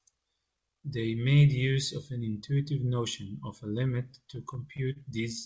They made use of an intuitive notion of a limit to compute these